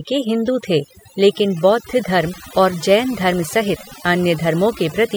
के हिंदू थे, लेकिन बौद्ध धर्म और जैन धर्म सहित अन्य धर्मों के प्रति